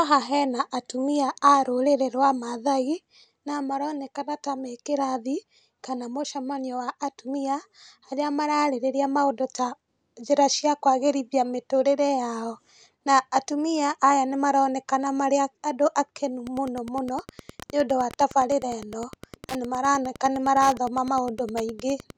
haha hena atumia a rũrĩrĩ rwa Mathai, na maronekana ta me kĩrathi, kana mũcamanio wa atumia, harĩa mararĩrĩria maũndũ ta njĩra cia kwagĩrithia mĩtũrĩre yao. Na atumia aya nĩ maronekana marĩ andũ akenu mũno mũno, nĩ ũndũ tabarĩra ĩno. Na nĩ maroneka nĩ marathoma maũndũ maingĩ.